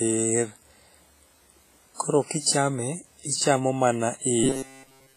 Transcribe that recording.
tir. Koro kichame ichamo mana iye